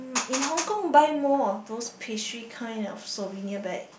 in Hong-Kong buy more of those pastry kind of souvenir bag